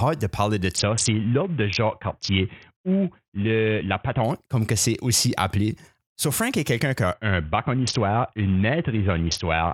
hâte de parler de ça. C'est l'ordre de Jacques Cartier ou le, la patente, comme que c'est aussi appelé. So, Frank est quelqu'un qui a un bac en histoire, une maîtrise en histoire.